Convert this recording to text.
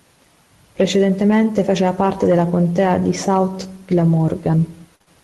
Precedentemente faceva parte della contea di South Glamorgan.